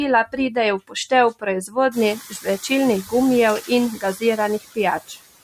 pridejo v poštev v proizvodnji žvečilnih gumijev in gaziranih pijač.